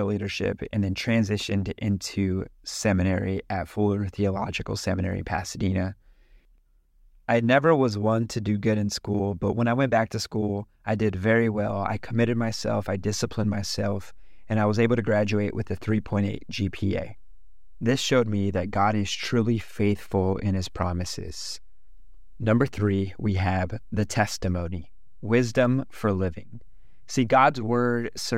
leadership, and then transitioned into seminary at Fuller Theological Seminary, Pasadena. I never was one to do good in school, but when I went back to school, I did very well. I committed myself, I disciplined myself, and I was able to graduate with a 3.8 GPA. This showed me that God is truly faithful in his promises. Number three, we have the testimony wisdom for living. See, God's word